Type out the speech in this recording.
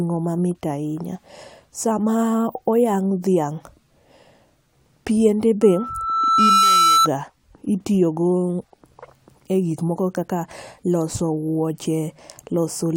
ring'o mamit ahinya. Sama oyang' dhiang', piende be imoyoga. Itiyogo e gik moko kaka loso wuoche. Loso